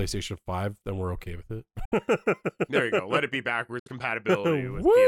PlayStation 5, then we're okay with it. there you go. Let it be backwards compatibility with